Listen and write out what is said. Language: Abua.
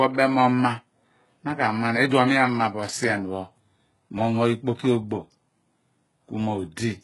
obem mo ma na ka ma ni idum mi ama bo sien pho mo ongo ikpoki ogbo ku mo odii